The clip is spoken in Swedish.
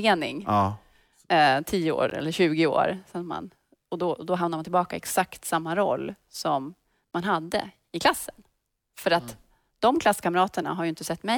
förening, ja. eh, 10 år eller 20 år. Sen man, och då, då hamnar man tillbaka i exakt samma roll som man hade i klassen. För att mm de klasskamraterna har ju inte sett mig